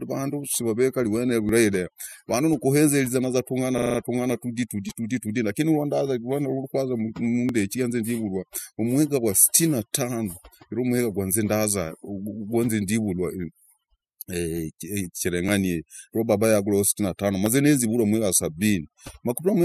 sivave wenira vurahe dave. vandu nukuhenzerizana tungana tungana tudi tudi. Lakini rwakiza munyumba mno chigara inze ndivurwa umuhiga gwa sitini na tano. rwu umuhiga gwa inze ndivurwa cherengani yenu. rwababa yagurayo sitini na tano manze umwiga wa sabini ma